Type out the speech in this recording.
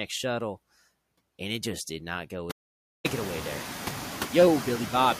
next shuttle, and it just did not go his Take it away, Derek. Yo, Billy Bob.